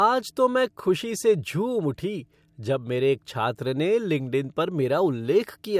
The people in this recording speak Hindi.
आज तो मैं ख़ुशी से झूम उठी जब मेरे एक छात्र ने लिंक्डइन पर मेरा उल्लेख किया।